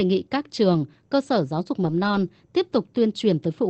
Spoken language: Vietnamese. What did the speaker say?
nghị các trường, cơ sở giáo dục mầm non tiếp tục tuyên truyền tới phụ